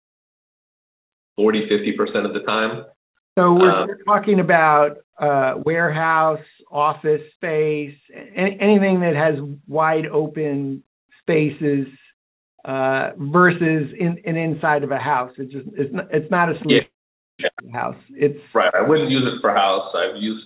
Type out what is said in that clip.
40, 50% of the time. So we're, um, we're talking about uh, warehouse, office space, any, anything that has wide open spaces uh, versus in, in inside of a house. It just it's not, it's not a solution the house. It's right. I wouldn't use it for a house. I've used